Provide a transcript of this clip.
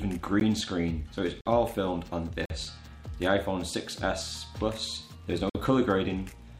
green screen. So it's all filmed on this, the iPhone 6s Plus. There's no color grading,